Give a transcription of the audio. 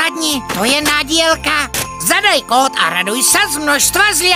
zadní, to je nádělka. Zadej kód a raduj se z množstva